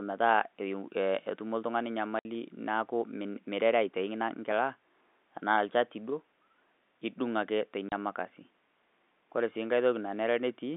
metaa enoto oltung'ani enyamali niaku miarare aitau enkila, iidung' aake teina makasi enaa lchati duo iidung aake teilo makasi. Koree sii nkae toki naare natii